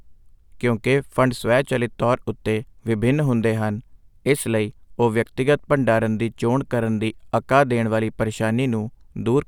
ਕਿਉਂਕਿ ਫੰਡ ਸਵੈ- ਚੱਲਿਤ ਤੌਰ ਉੱਤੇ ਵਿਭਿੰਨ ਹੁੰਦੇ ਹਨ, ਇਸ ਲਈ ਉਹ ਵਿਅਕਤੀਗਤ ਭੰਡਾਰਨ ਦੀ ਚੋਣ ਕਰਨ ਦੀ ਅਕਾ ਦੇਣ ਵਾਲੀ ਪਰੇਸ਼ਾਨੀ ਨੂੰ ਦੂਰ